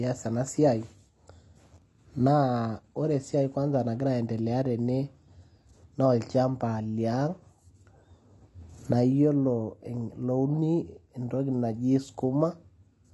piiyas ena siai naa ore esiai kwanza nagira ae endelea tene naa olchamba liang naayiolo, louni entoki naji skuma ashu